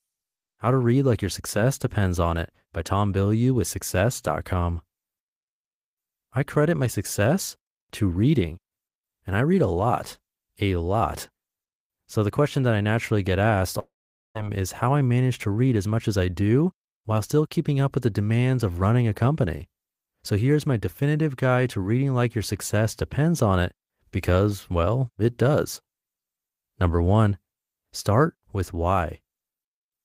How to Read Like Your Success Depends on It by Tom Bilyeu with Success.com. I credit my success to reading. And I read a lot, a lot. So the question that I naturally get asked time is how I manage to read as much as I do while still keeping up with the demands of running a company. So here's my definitive guide to reading like your success depends on it because, well, it does. Number one, start with why.